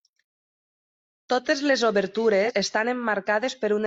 Totes les obertures estan emmarcades per